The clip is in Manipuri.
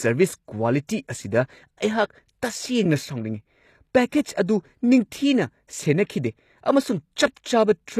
ꯁꯔꯕꯤꯁ ꯀ꯭ꯋꯥꯂꯤꯇꯤ ꯑꯁꯤꯗ ꯑꯩꯍꯥꯛ ꯇꯁꯦꯡꯅ ꯁꯥꯎꯅꯤꯡꯉꯤ ꯫ ꯄꯦꯀꯦꯖ ꯑꯗꯨ ꯅꯤꯡꯊꯤꯅ ꯁꯦꯟꯅꯈꯤꯗꯦ ꯑꯃꯁꯨꯡ ꯆꯞ ꯆꯥꯕ